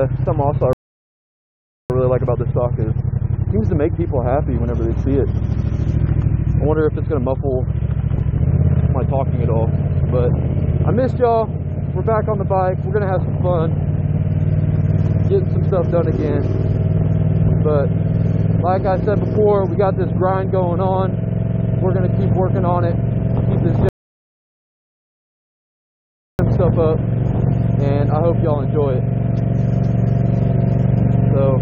something also I really like about this sock is it seems to make people happy whenever they see it. I wonder if it's gonna muffle my talking at all. But I missed y'all. We're back on the bike. We're going to have some fun. Getting some stuff done again. But like I said before, we got this grind going on. We're going to keep working on it. Keep this gym stuff up. And I hope y'all enjoy it. So